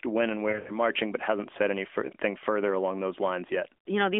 when and where they're marching, but hasn't said anything further along those lines yet. You know, these